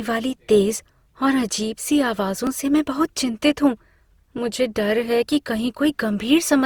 वाली तेज़ और अजीब सी आवाज़ों से मैं बहुत चिंतित हूँ। मुझे डर है कि कहीं कोई गंभीर